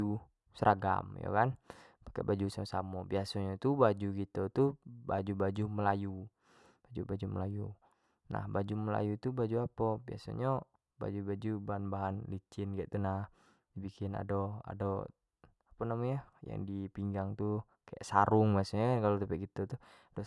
seragam yo kan pake baju samo-samo biaso nyo kan baju kito tu pake baju-baju melayu, baju-baju melayu, nah baju melayu tu macam apo biaso baju-baju yang bahan nyo licin tu nah, bikin ado-ado yang apo namonyo yang di pinggang tu pake sarung namo nyo klau di tempat kito tu,